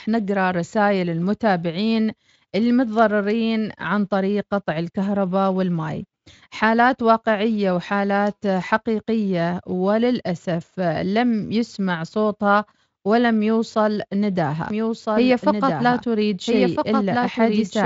نقرا رسائل المتابعين المتضررين عن طريق قطع الكهرباء والماء حالات واقعية وحالات حقيقية وللأسف لم يسمع صوتها ولم يوصل نداها هي فقط لا تريد شيء إلا أحد